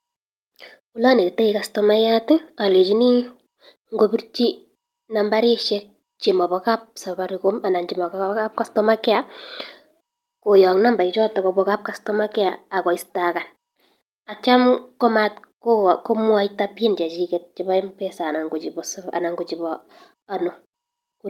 Oleanetitoi kastomayat alenjini kobirchi nambarishek chemaba kab Safaricom anan chemabkab kastoma care koyak namba ichoton akoistakanbakitya komatkomwaita pin chachik chebo mpesa anan kochebo anan kochebo ano